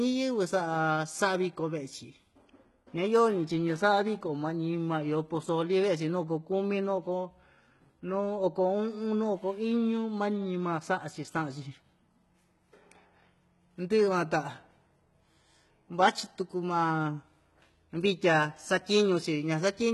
ñiyɨvɨ sa'a sa'a viko ve'e‑chi ñayoñi‑chi ñasa'a viko mañi maa iyo pozoli ve'e‑chi nu oko kumi nu oko nu oko u'un nu oko iñu mañi maa sa'a‑chi sta'an‑chi ndɨ'ɨ van ta vachi tuku ma vitya satyiñu‑chi ñasatyiñu‑chi